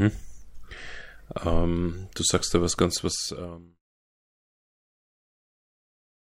Ähm, du sagst da was ganz was ähm, Wichtiges. Es, die Wii hat